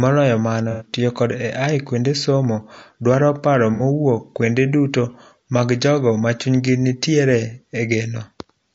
moloyo mano, tiyo kod AI kuonde somo dwaro paro mowuok kuonde duto mag jogo machunygi nitie egino